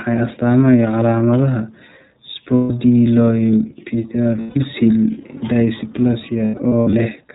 maxay astamaha iyo calaamadaha Spondyloepimetaphyseal dysplasia oo leh